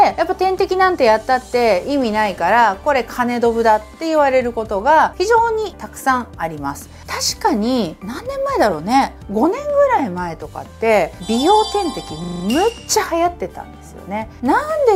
やっぱ点滴なんてやったって意味ないからこれ金ドブだって言われることが非常にたくさんあります確かに何年前だろうね5年ぐらい前とかって美容点滴むっちゃ流行ってたんですですよねなんで